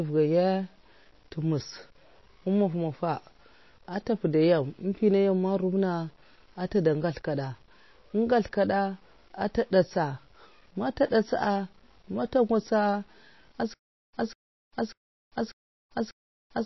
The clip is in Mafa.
ga nyè sa ntèm'mas maf' maf mafa'a ntè mpuda nyèm èhn mpi'nènga nyèm man rub'kada, an ntè ngasl ka dè' man tè ngasl dè' an ntè mpuda nyèm èh tè datsa èhn dats'nkè nènga man ntè ngwots